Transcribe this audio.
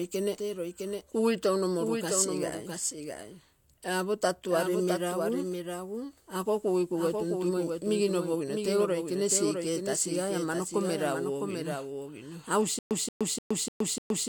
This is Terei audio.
te loikene kugui touno morukasigai. Apo ta tuare melagu, ako kugui kuge tumtumoi miginopogino tego loikene siketasigai amanloko meraguogino, hausiki